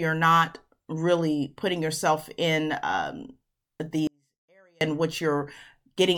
you're not really putting yourself in um, these in which you're getting